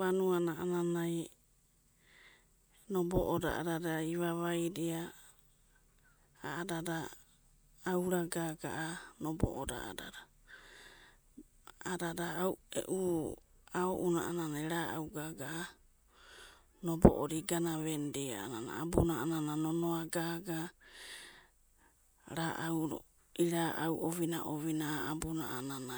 vanuanai a'ananai nobo'oda iva vaidia a'adada, aura gaga a'a nobo'oda a'adada, e'u aouna e'na'augaga nobo'oda igana venidia, abuna a'anana nonoa gaga, ra'au, i'na'au ovina, ovina, abuna'anai